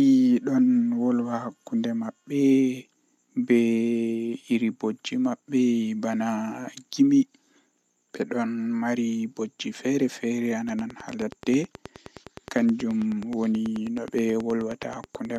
kam mi tefan kusel malla Liɗɗi malla huunde feere belɗum, Nden kala goɗɗo fuu wawan nyamugo nden to onyami wawan vela